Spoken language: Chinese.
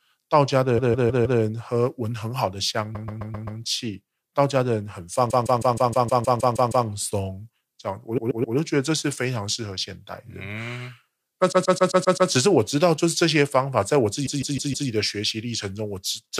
道家的人喝闻很好的香气，道家的人很放松。这样，我就觉得这是非常适合现代人。嗯，那只是我知道，就是这些方法，在我自己的学习历程中，我真